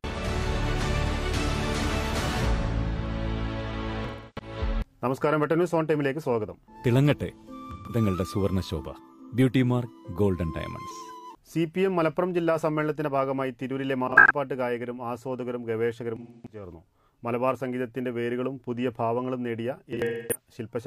നമസ്കാരം വെട്ട ഓൺ ടൈമിലേക്ക് സ്വാഗതം തിളങ്ങട്ടെ ബന്ധങ്ങളുടെ സുവർണ ശോഭ beauty mark golden diamonds C P M Malappuram ജില്ലാ സമ്മേളനത്തിന്റെ ഭാഗമായി തിരൂരിലെ മാപ്പിളപ്പാട്ട് ഗായകരും ആസ്വാദകരും ഗവേഷകരും ഒത്തുചേർന്നു മലബാർ സംഗീതത്തിന്റെ വേരുകളും പുതിയ ഭാവങ്ങളും നേടിയ ഏകദിന ശില്പശാല